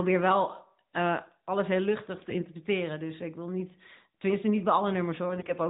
probeer wel alles heel luchtig te interpreteren. Dus ik wil niet, tenminste niet bij alle nummers hoor. Want ik heb ook